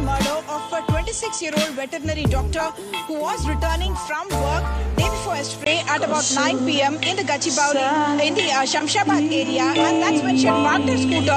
murder of a 26-year-old veterinary doctor who was returning from work for at about 9 p.m. in the Gachibowli, in the uh, Shamshabad area, and that's when she had parked her scooter,